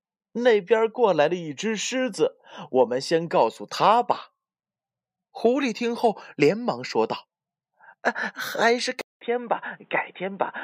：“那边过来了一只狮子，我们先告诉他吧。”狐狸听后连忙说道：“还是改天吧，改天吧，